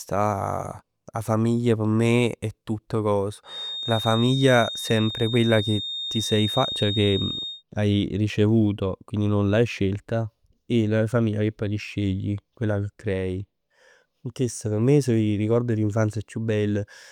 sta 'a famiglia p' me è tutt cos. 'a famiglia sempre quella che ti sei fatto, ceh che hai ricevuto e quindi non l'hai scelta e la famiglia che poi li scegli. Quella che crei. Chest p' me so 'e ricordi d'infanzia chiù bell